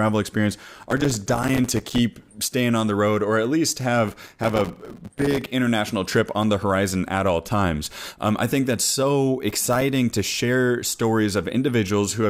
travel experience are just dying to keep staying on the road or at least have have a big international trip on the horizon at all times. Um, I think that's so exciting to share stories of individuals who have